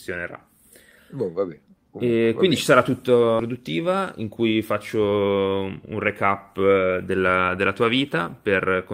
questionerà. Boh, vabbè, e quindi ci sarà tutta una introduttiva in cui faccio un recap eh, della, della, tua vita per